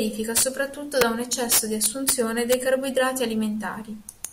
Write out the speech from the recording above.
verifica soprattutto da un eccesso di assunzione dei carboidrati alimentari.